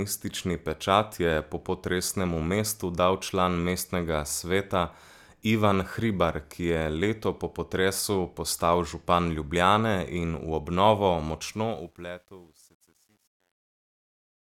urbanistični pečat je popotresnemu mestu dal član mestnega sveta Ivan Hribar, ki je leto po potresu postal župan Ljubljane in v obnovo močno vpletel secesijske elemente.